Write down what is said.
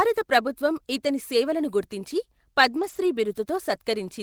భారత ప్రభుత్వం ఇతని సేవలను గుర్తించి పద్మశ్రీ బిరుదు తో సత్కరించింది.